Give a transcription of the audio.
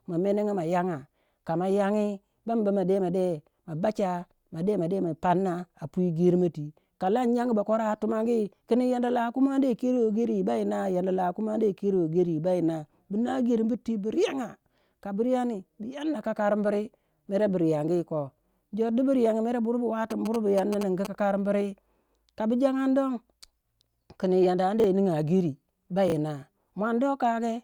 ma menenga ma nyanga ka ma nyangi bam ba ma de ma bacha ma de ma pannah a pwi geri ma twi. Ka lan nyangu bakwara tumangi kin yi anda lah kumi anda kelo geri bayi na, yi anda lah kumi yi kelo geri bayi na. Bu na geri bir twi bu riyanga ka bu riyani ko jor du bu riyanga mere, bur bu watin bur bu yanna ningu kakari biri ka bu jagandi don kin in anda ana nyinga geri bayi nah muon dor kage.